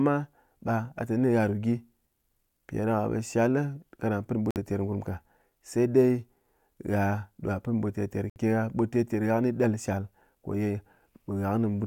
ɓe a tɨné a ru gyi mpiɗáɗaka ɓe shall ran pɨn ɓut terter gurm ka saidai gha ɗo gha pɨn ɓut terter ke gha, ɓut terter gha kɨ nyi del shal ko gha kɨ nyi